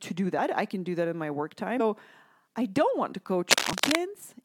to do that. I can do that in my work time. So I don't want to coach on weekends,